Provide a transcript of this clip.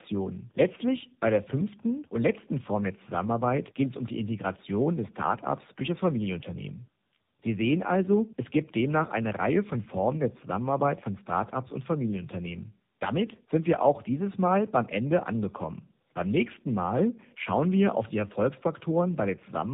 Innovationen. Letztlich bei der fünften und letzten Form der Zusammenarbeit geht es um die Integration des Startups durch das Familienunternehmen. Sie sehen also, es gibt demnach eine Reihe von Formen der Zusammenarbeit von Startups und Familienunternehmen. Damit sind wir auch dieses Mal beim Ende angekommen. Beim nächsten Mal schauen wir auf die Erfolgsfaktoren bei der